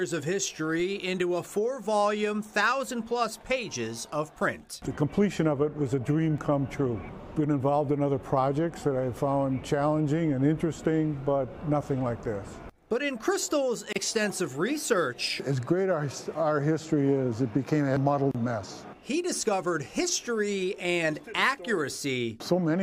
of history into a four volume, thousand plus pages of print. The completion of it was a dream come true. Been involved in other projects that I found challenging and interesting, but nothing like this. But in Christl's extensive research, as great as our, our history is, it became a muddled mess. He discovered history and accuracy. So many